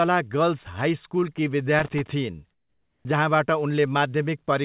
girls high सकुलकी विद्यार्थी थिइन् जहाँबाट उनले माध्यमिक